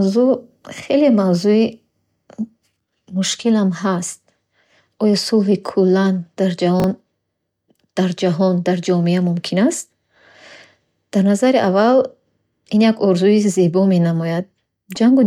мавузуъ хеле мавзуи мушкил ҳам ҳаст. Ое сулҳи куллан дар ҷаҳон дар ҷаҳон, дар ҷомеа мумкин аст? Дар назари аввал, ин як орзуи зебо менамояд. Ҷангу